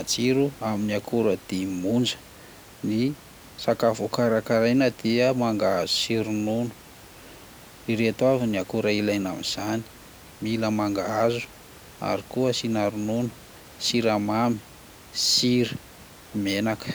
matsiro amin'ny akora dimy monja: ny sakafo ho karakaraina dia mangahazo sy ronono. Ireto avy ny akora ilaina amin'izany: mila mangahazo, ary koa asiana ronono, siramamy, sira, menaka.